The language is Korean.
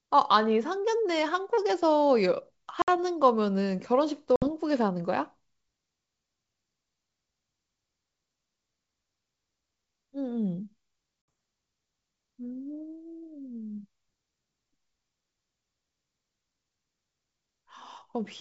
아 아니 상견례 한국에서 여- 하는 거면은 결혼식도 한국에서 하는 거야? 응응. 음. 어,